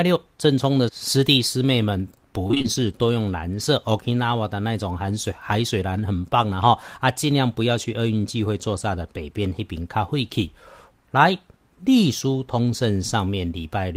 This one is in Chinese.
六，郑冲的师弟师妹们。不运势多用蓝色，okinawa 的那种海水海水蓝很棒了哈，啊，尽量不要去厄运忌会坐下的北边黑屏咖啡 k i 来隶书通胜上面，礼拜